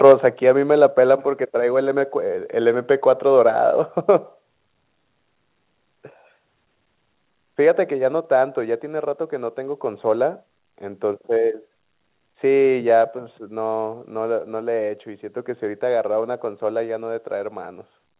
perros, aquí a mí me la pelan porque traigo el M cu- el- el MP4 dorado. Fíjate que ya no tanto, ya tiene rato que no tengo consola, entonces sí, ya pues no, no, la- no le he hecho y siento que si ahorita agarraba una consola ya no he de traer manos.